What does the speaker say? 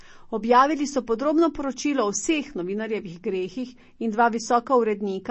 Objavili so podrobno poročilo o vseh novinarjevih grehih in dva visoka urednika